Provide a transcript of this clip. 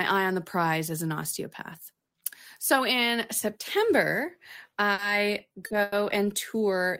eye on the prize as an osteopath. So in September, I go and tour